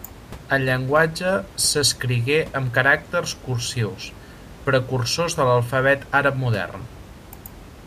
El llenguatge s'escrigué amb caràcters cursius precursors de l'alfabet àrab modern.